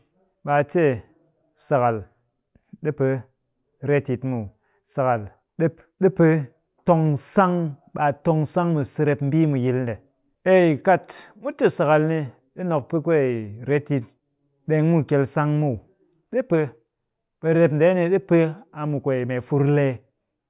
ɓe a te sakal ɗi pɨ retyit muw. Sakal ɗi pɨ tong sang, ɓe a tong sang mu sirep mbii mu yil nde. Ei kat mu te sakal ni ɗi nok pɨ kwee reyit ɗeng muw kyel sang muw, ɗi pɨ. ɓe rep ndeeni ɗi pɨ a mu rep kwee mee fur lee.